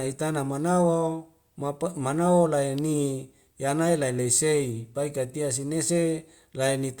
itanama na wo map mana o laine yanai lai lasei pai katia senese laini